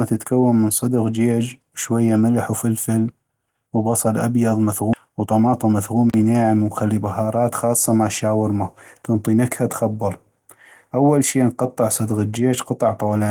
تتكون من صدغ جيج وشوية ملح وفلفل ، وبصل أبيض مثغوم ، وطماطة مثغومي نيعم ، ونخلي بهارات خاصة مال شاورما تنطي نكهة تخبل ، اول شي نقطع صدغ الجيج قطع طولانية